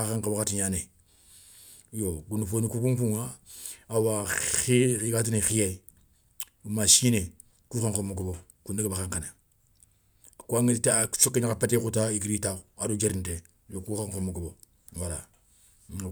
khénkhé wakhati nianéyi yo goundafoni kounkou ŋa awa xiyé igatini xiyé ma siné koun nkhénkho ma gobo ima gaba khénkhéné kouwaŋéta soké niakha pétéyoga ta i guiri i takhou ado diérinté yo kou khénkho ma gabo wala ŋa